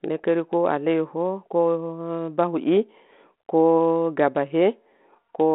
lekeri ko alayaho ko bahu'i ko gabahe ko